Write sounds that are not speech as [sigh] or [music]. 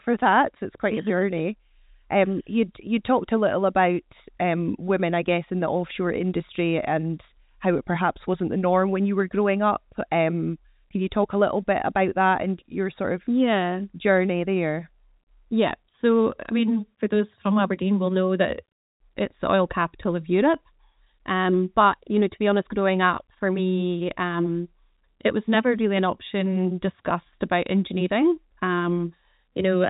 for that. it's quite a [laughs] journey. Um, you you talked a little about um, women, I guess, in the offshore industry and how it perhaps wasn't the norm when you were growing up. Um, can you talk a little bit about that and your sort of yeah journey there? Yeah. So I mean, for those from Aberdeen, will know that it's the oil capital of Europe. Um, but you know, to be honest, growing up for me, um, it was never really an option discussed about engineering. Um, you know,